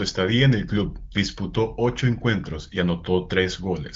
estadía en el club disputó ocho encuentros y anotó tres goles.